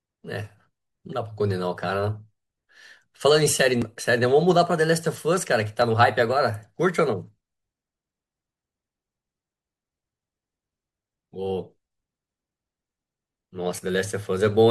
É, não dá pra condenar o cara, não. Falando em série, série, né, vamos mudar pra The Last of Us, cara, que tá no hype agora. Curte ou não? Ô, Nossa, The Last of Us é bom,